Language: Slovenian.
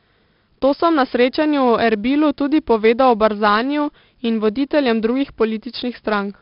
To sem na srečanju v Erbilu tudi povedal Barzaniju in voditeljem drugih političnih strank.